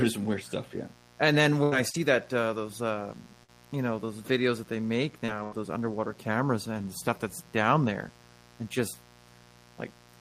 is some weird stuff. Yeah. And then when I see that uh, those uh, you know those videos that they make now with those underwater cameras and the stuff that's down there, and just like